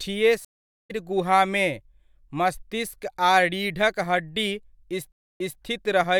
पृष्ठीय शरीर गुहामे, मस्तिष्क आ रीढ़क हड्डी स्थित रहैत